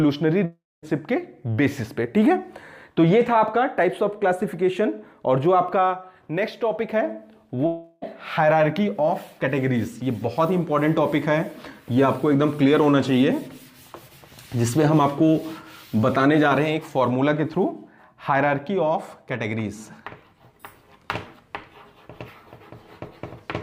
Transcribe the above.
evolutionary relationship के basis पे ठीक है तो ये था आपका टाइप्स ऑफ क्लासिफिकेशन और जो आपका नेक्स्ट टॉपिक है वो हायरार्की ऑफ कैटेगरीज ये बहुत ही इंपॉर्टेंट टॉपिक है ये आपको एकदम क्लियर होना चाहिए जिसमें हम आपको बताने जा रहे हैं एक फॉर्मूला के थ्रू हायरार्की ऑफ कैटेगरीज